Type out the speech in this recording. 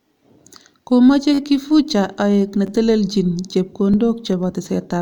Komochei Kifuja oek netellechin chepkondok chebo tesetabtai